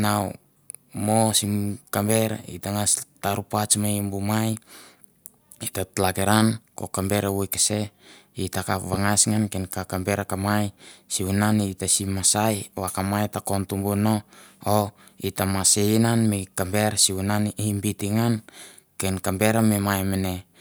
nau mo simi kamber it a ngas tour pats me lou mai i ta tlakiran ko kamber evoi kase. ita kap va ngais ngan ken kamber ka mai. sivunan it a si masai va ka mai ta kontubu no o ita masen inan mi kamber i biti ngan. ken kamber mi mai mane.